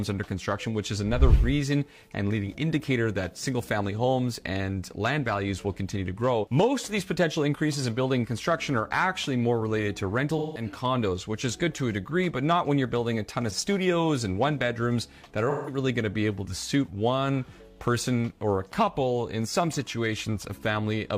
under construction, which is another reason and leading indicator that single family homes and land values will continue to grow. Most of these potential increases in building and construction are actually more related to rentals and condos, which is good to a degree, but not when you're building a ton of studios and one bedrooms that are really going to be able to suit one person or a couple, in some situations, a family of